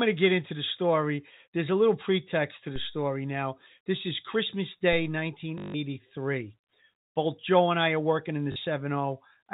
going to get into the story. There's a little pretext to the story now. This is Christmas Day, 1983. Both Joe and I are working in the 7 0.